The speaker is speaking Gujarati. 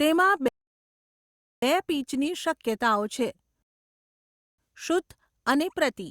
તેમાં બે પિચની શક્યતાઓ છે, શુદ્ધ અને પ્રતિ.